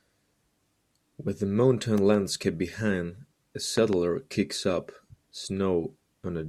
With a mountain landscape behind, a sledder kicks up snow on a